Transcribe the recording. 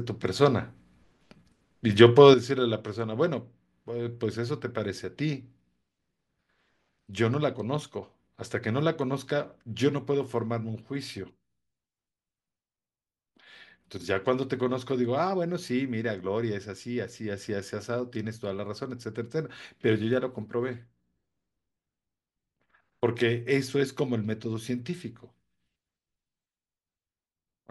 tu persona. Y yo puedo decirle a la persona, bueno, pues pues eso te parece a ti. Yo no la conozco. Hasta que no la conozca, yo no puedo formarme un juicio. Entonces ya cuando te conozco digo, ah, bueno, sí, mira, Gloria, es así, así, así, así, asado, tienes toda la razón, etcétera, etcétera. Pero yo ya lo comprobé, porque eso es como el método científico.